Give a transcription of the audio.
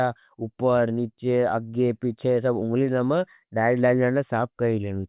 उपर नीचे, आगे